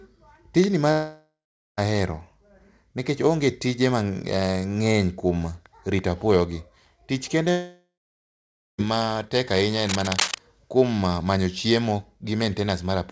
Tijni mar ahero nikech oonge tije mangeny kuom rito apuoyo gi. Tich kende ma tek ahinya en mana kuom manyo chiemo gi maintenance mar